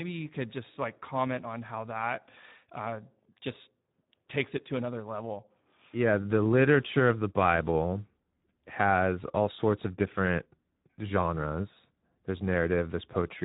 Maybe you could just like comment on how that uh, just takes it to another level. Yeah, the literature of the Bible has all sorts of different genres. There's narrative, there's poetry,